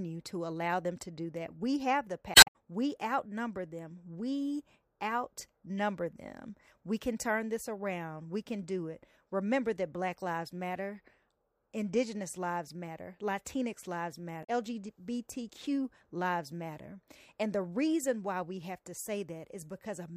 to allow them to do that. We have the power. We outnumber them. We outnumber them. We can turn this around. We can do it. Remember that Black Lives Matter. Indigenous lives matter, Latinx lives matter, LGBTQ lives matter. And the reason why we have to say that is because